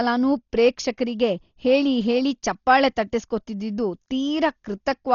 ಸಲನೂ ಪ್ರೇಕ್ಷಕ್ರಿಗೆ ಹೇಳಿ ಹೇಳಿ ಚಪ್ಪಾಳೆ ತಟ್ಟಿಸ್ಕೊತಿದ್ದಿದ್ದು ತೀರಾ ಕೃತಕ್ವಾಗಿತ್ತು.